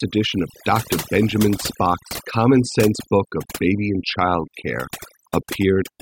edition of Dr. Benjamin Spock's Common Sense book of Baby and Child Care appeared